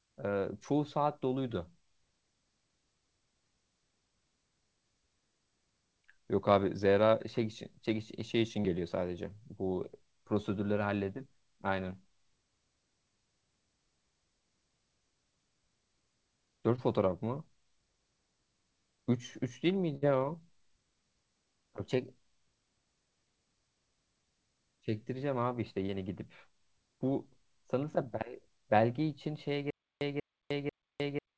Ee, çoğu saat doluydu. Yok abi Zehra şey için, şey, için- şey için geliyor sadece. Bu prosedürleri halledip. Aynen. Dört fotoğraf mı? Üç, üç değil miydi ya o? Ya Çek, çektireceğim abi işte yeni gidip. Bu sanırsa bel, belge için şeye gerek